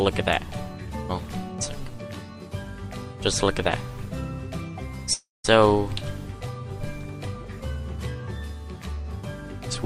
look at that. Oh, just look at that. So...